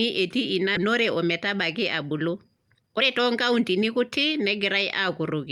etii ina unore o metabaiki abulu, ore too nkauntini kutik, negirai aa kurroki.